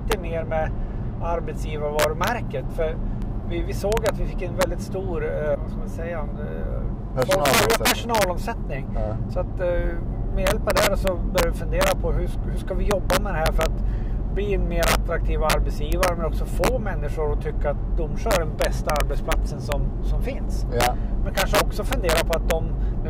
mer med arbetsgivarvarumärket. För vi, vi såg att vi fick en väldigt stor, eh, vad ska man säga, personalomsättning. personalomsättning. Ja. Så att, med hjälp av det så började vi fundera på hur, hur ska vi jobba med det här för att bli en mer attraktiv arbetsgivare men också få människor att tycka att Domsjö är den bästa arbetsplatsen som, som finns. Ja. Men kanske också fundera på att de, när